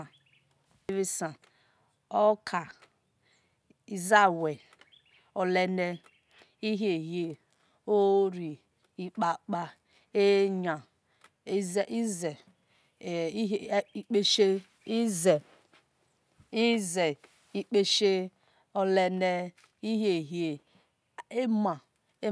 oka izawe olele ihie-hie ori ikpakpa eyan ize ikpese ema